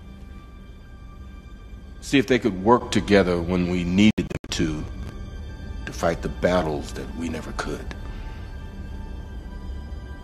See if they could work together when we needed them to, to fight the battles that we never could.